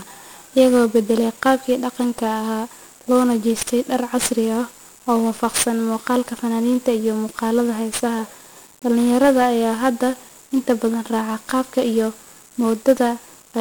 iyagoo beddelay qaabkii dhaqanka ahaa loona jeestay dhar casri ah oo waafaqsan muuqaalka fannaaniinta iyo muuqaalada heesaha. Dhalinyarada ayaa hadda inta badan raaca qaabka iyo moodada